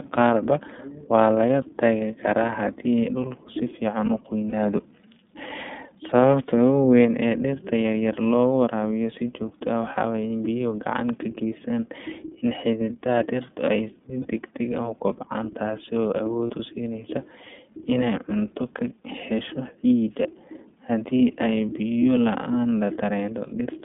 qaarba waa laga tagi karaa, haddii dhulku si fiican u qoyaamay. Sababta ugu weyn ee dhirta yaryar looga warabiyo si joogto ah waa in biyuhu ay gacan ka geystaan in xididdada dhirtu ay si degdeg ah u kobcaan, taasoo awood u siinaysa in ay cunto ka hesho ciidda. Haddii ay biyo la’aan dareento, dhirtu